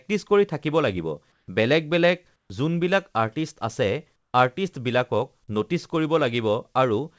practice কৰি থাকিব লাগিব বেলেগ বেলেগ যোনবিলাক আৰ্টিস্ট আছে আৰ্টিস্টবিলাকক ন'টিচ কৰিব লাগিব আৰু